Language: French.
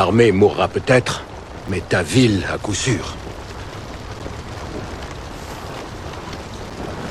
armée mourra peut-être, mais ta ville à coup sûr.